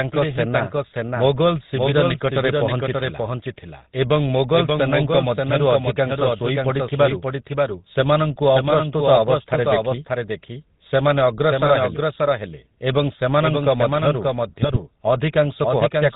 ରାତିରେ ହିଁ ତାଙ୍କ ସେନା ମୋଗଲ ଶିବିର ନିକଟରେ ପହଞ୍ଚିଥିଲା ଏବଂ ମୋଗଲ ସେନାଙ୍କ ମଧ୍ୟରୁ ଅଧିକାଂଶ ଶୋଇ ପଡ଼ିଥିବାରୁ ସେମାନଙ୍କୁ ଅପ୍ରସ୍ତୁତ ଅବସ୍ଥାରେ ଦେଖି ସେମାନେ ଅଗ୍ରସର ହେଲେ ଏବଂ ସେମାନଙ୍କ ମଧ୍ୟରୁ ଅଧିକାଂଶଙ୍କୁ ହତ୍ୟା